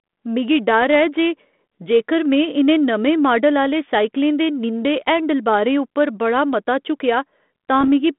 मिगी डर ऐ जे जेकर में इ'नें नमें माडल आह्‌ले साइकलें दे नींदे हैंडलबारें उप्पर बड़ा मता झुकेआ तां मिगी